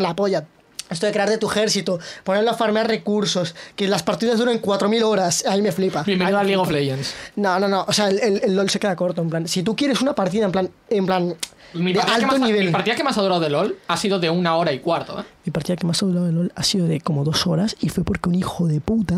la polla esto de crear de tu ejército, ponerlo a farmear recursos, que las partidas duren 4.000 horas, ahí me flipa. Primero League of Legends. No, no, no, o sea, el, LOL se queda corto, en plan, si tú quieres una partida, en plan, en plan, de alto nivel. Mi partida que más ha durado de LOL ha sido de una hora y cuarto, ¿eh? Mi partida que más ha durado de LOL ha sido de como dos horas y fue porque un hijo de puta